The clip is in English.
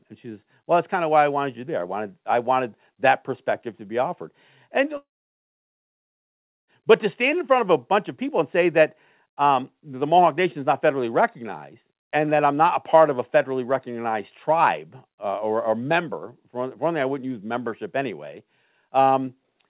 And she says, well, that's kind of why I wanted you there. I wanted, I wanted that perspective to be offered. And look, But to stand in front of a bunch of people and say that um, the Mohawk Nation is not federally recognized and that I'm not a part of a federally recognized tribe uh, or, or member, for one thing, I wouldn't use membership anyway. Um,